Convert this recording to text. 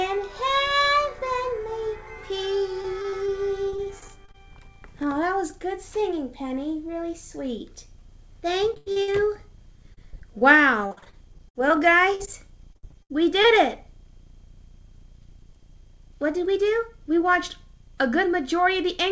heavenly peace. Oh, that was good singing, Penny. Really sweet. Thank you. Wow. Well, guys, we did it. What did we do? We watched a good majority of the Angry